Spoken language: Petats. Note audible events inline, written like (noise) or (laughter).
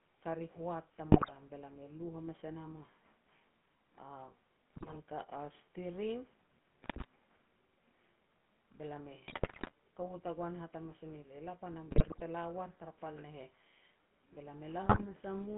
ka ri hoat tamulam, be lam e lu hamas e nam a, man ka, (unintelligible) a sitiring, be lam e, (unintelligible) kaua tagoan e hat hamas e ne lia, "La pan nam be ri te la war tara pal ne heh." Be lam e la hamas a